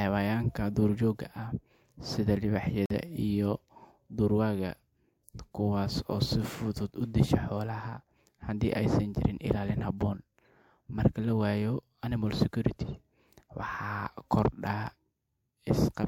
hayawanka durka joog ah sidha libahyadha iyo durwaaga kuwas oo si fudud udiigasha xolaha haadey saan jiirin ilaalin habon marka lawayo Aminal Security waxa korda